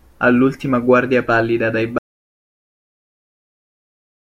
All'ultima guardia pallida dai baffi